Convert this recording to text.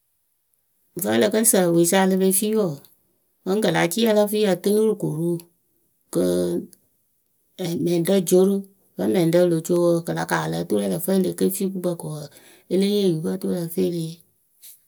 Vǝ́ ǝ lǝ kǝ sǝ eweesa e le pe fii wǝǝ vǝ́ kɨ la cɩɩ ǝ lǝ́ǝ fɨ yɨ ǝtɨnɨ rɨ koruu kɨɨ. mɛŋrǝ joru vǝ́ mɛŋrǝ lo co wǝǝ kɨ la kaalɨ oturu ǝlǝ fɨ e le ke fii gukpǝ ko wǝǝ e le yee oyupǝ oturu ǝ lǝ fɨ e le yee.